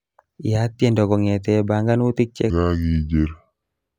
Yaat tiendo kongetee banganutik chekakijer